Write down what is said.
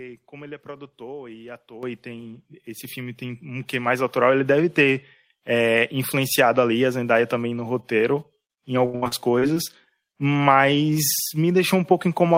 como ele é produtor e ator e tem esse filme tem um que mais autoral, ele deve ter é, influenciado ali a Zendaya também no roteiro em algumas coisas mas me deixou um pouco